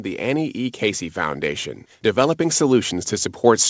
the Annie E. Casey Foundation, developing solutions to support strong